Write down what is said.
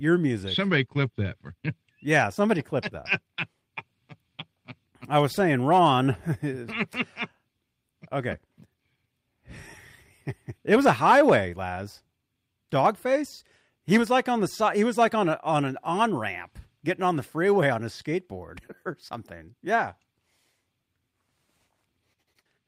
your music. Somebody clip that. yeah, somebody clip that. I was saying Ron. okay. it was a highway, Laz. Dogface. He was like on the side. He was like on a, on an on ramp, getting on the freeway on a skateboard or something. Yeah.